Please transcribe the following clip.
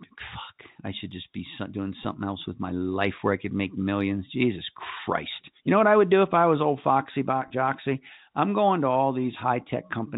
fuck. I should just be doing something else with my life where I could make millions. Jesus Christ! You know what I would do if I was old Foxy Bach Joxy? I'm going to all these high tech companies